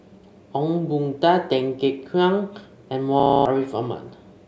Ong Boon Tat Tan Kek Hiang and Muhammad Ariff Ahmad